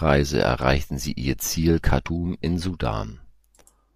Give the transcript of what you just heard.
Reise erreichten sie ihr Ziel Khartum im Sudan.